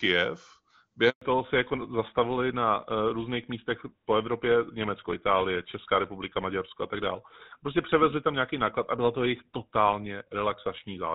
ehm, um, Během toho se jako zastavili na uh, různých místech po Evropě, Německo, Itálie, Česká republika, Maďarsko a tak dál. Prostě převezli tam nějaký náklad a byla to jejich totálně relaxační